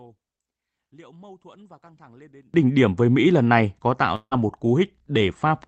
Liệu mâu thuẫn và căng thẳng lên đến đỉnh điểm với Mỹ lần này có tạo một cú hích để Pháp